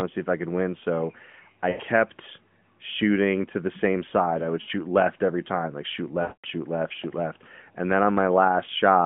to see if I could win. So I kept shooting to the same side. I would shoot left every time, like shoot left, shoot left, shoot left. And then on my last shot,